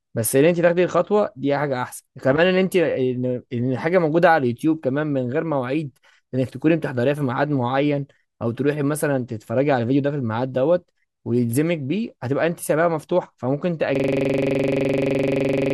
بس ان انت تاخدي الخطوه دي حاجه احسن كمان ان انت ان إن الحاجه موجوده على اليوتيوب كمان من غير مواعيد انك تكوني بتحضريها في ميعاد معين او تروحي مثلا تتفرجي على الفيديو ده في الميعاد دوت ويلزمك بيه هتبقى انت سبابه مفتوحه فممكن تاجلي ممكن